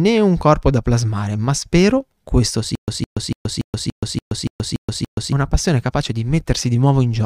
né un corpo da plasmare, ma spero, questo sì, una passione capace di mettersi di nuovo in